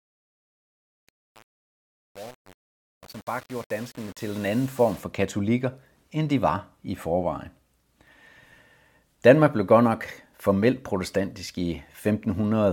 bedrag af befolkningen, som rent faktisk foregik, og som bare gjorde danskerne til en anden form for katolikker, end de var i forvejen. Danmark blev godt nok formelt protestantisk i